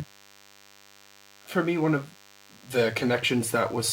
For me, one of the connections that was